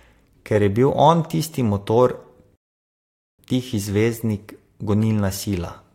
Ker je bil on tisti motor, tihi zvezdnik, gonilna sila.